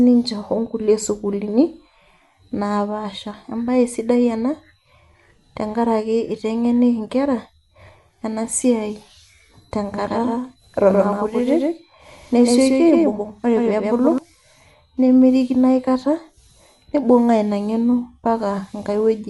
sininche onkulie sukuulini, napaasha. Ebae sidai ena, tenkaraki iteng'eni inkera, enasiai tenkata eton akutitik, nesioki aibung' ore pebulu, nemirikino aikata, nibung'aa ina ng'eno mpaka enkae wueji